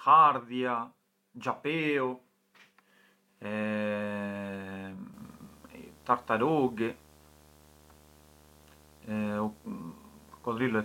hardhja, xhapiu, i tartarughi, u kokodhrilu e